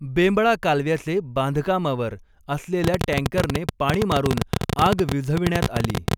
बेंबळा कालव्याचे बांधकामावर असलेल्या ट्रॅंकरने पाणी मारून आग विझविण्यात आली.